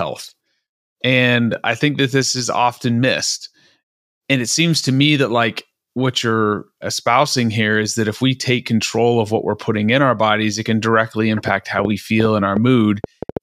health. And I think that this is often missed. And it seems to me that, like, what you're espousing here is that if we take control of what we're putting in our bodies, it can directly impact how we feel and our mood